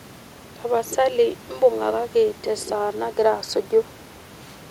tapasali ubungaki te esaa nagira asuju